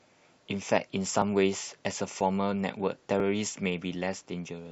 in fact in some ways as A formal network terrorists may be less dangerous